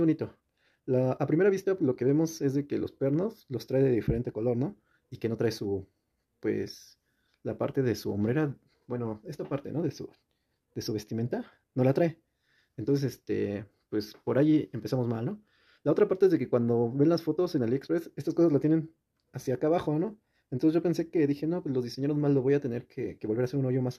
bonito. La, a primera vista pues, lo que vemos es de que los pernos los trae de diferente color, ¿no? Y que no trae su, pues, la parte de su hombrera, bueno, esta parte, ¿no? De su, de su vestimenta, no la trae. Entonces, este, pues por allí empezamos mal, ¿no? La otra parte es de que cuando ven las fotos en AliExpress, estas cosas la tienen hacia acá abajo, ¿no? Entonces yo pensé que dije, no, pues los diseñadores mal, lo voy a tener que, volver a hacer un hoyo más